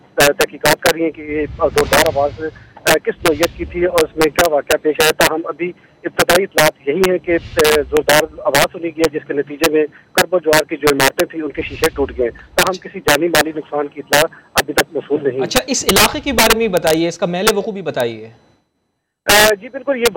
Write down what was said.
तहकीकत कर रही हैं कि जोरदार आवाज़ किस नोयत की थी और उसमें क्या वाक़ पेश आया था तो हम अभी इब्तदाई इतलात यही है कि जोरदार आवाज़ सुनी गई है जिसके नतीजे में करबो जवार की जो इमारतें थी उनके शीशे टूट गए तो हम किसी जानी माली नुकसान की इतला अभी तक मौसू नहीं अच्छा इस इलाके के बारे में बताइए इसका मेले वकू भी बताइए जी बिल्कुल ये